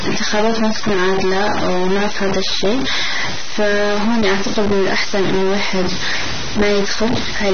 انتخابات ما تكون عادلة و نعف هذا الشي فهوني اعتقد من الاحسن انو ويحد ما يدخل هاي